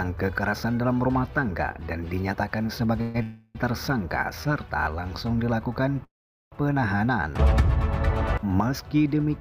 kekerasan dalam rumah tangga dan dinyatakan sebagai tersangka serta langsung dilakukan penahanan. Meski